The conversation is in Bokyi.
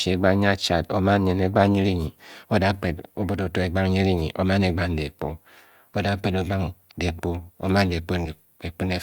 ke egbang nyiechat o maan nuin egbang nyiri nyi. o da kped obud oto egbang nyiri nyi o maan egbang dehkpo. oda kped egbang dehkpo. o maan dekakpo dehkpo ne